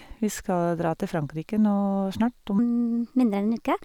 Vi skal dra til Frankrike nå snart, om mindre enn en uke.